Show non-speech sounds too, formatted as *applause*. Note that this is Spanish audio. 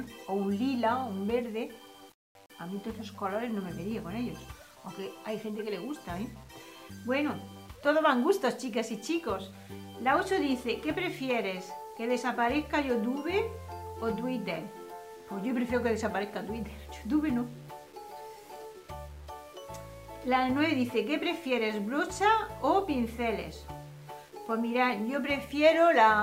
O un lila, o un verde. A mí todos esos colores no me vería con ellos. Aunque hay gente que le gusta, ¿eh? Bueno, todo van gustos, chicas y chicos. La 8 dice, ¿qué prefieres? ¿Que desaparezca YouTube o Twitter? Pues yo prefiero que desaparezca Twitter, *laughs* YouTube no. La 9 dice, ¿qué prefieres, brocha o pinceles? Pues mirad, yo prefiero